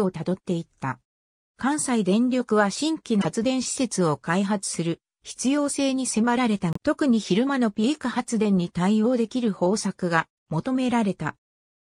をたどっていった。関西電力は新規の発電施設を開発する必要性に迫られた特に昼間のピーク発電に対応できる方策が求められた。